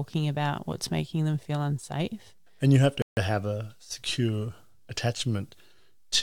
talking about what's making them feel unsafe. And you have to have a secure attachment